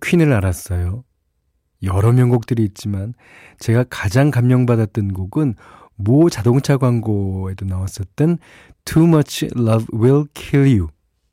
퀸을 알았어요. 여러 명곡들이 있지만 제가 가장 감명받았던 곡은 모 자동차 광고에도 나왔었던 Too Much Love Will Kill You.